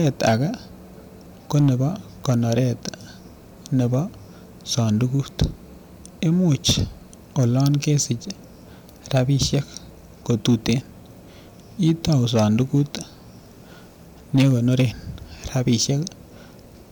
oret ake konebo konoret nebo sondukut imuch olon kesich rapishek kotutin itou sondukut nekonoren rapishek